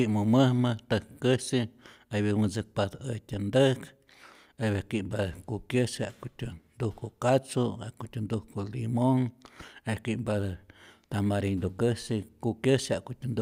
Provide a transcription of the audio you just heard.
ki'mu mäjmä täk'käsi, hay vece wäntzäkpatä äjtyä ntäk, hay vece ki'mpatä kukyasi ja'kutyät ntujku katzu, ja'kutyät ntujku limonh, e ki'mpatät tamarindo käsi kyukyasi ja'kutyä